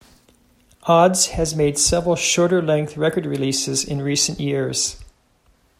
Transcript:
Odds has made several shorter-length record releases in recent years.